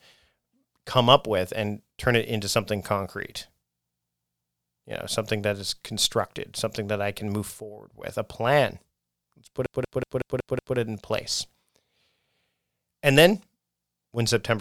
come up with and turn it into something concrete. You know, something that is constructed, something that I can move forward with, a plan. Let's put it in place. And then when September